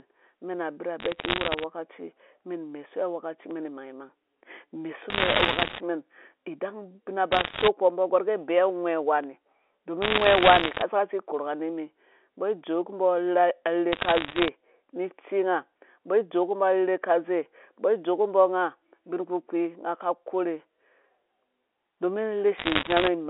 mɛn abirhabɛ ki wurha wekaci mɛnmesuwe awekaci mɛn imangmang mesu mɛn awekaci mɛn idan ubina ba so kpo mbɔ gor ge bee gwhɛ̃ wani domin gwhɛ wani ka. saka si korhu nga nii mbɔ dzowe kumbɔ arherhe ka zei ni tsi nga mbɔ dzowe kumbo arherhe ka zei mbɔ dzowe kubø nga ubin kpurkpii nga ka korhe domin. rheshi zharha